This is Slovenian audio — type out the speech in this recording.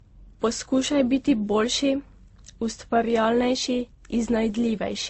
Poskušaj biti boljši, ustvarjalnejši, iznajdljivejši.